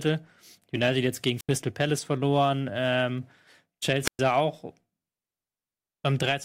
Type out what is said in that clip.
United jetzt gegen Crystal Palace verloren. Ähm, Chelsea sah auch beim 3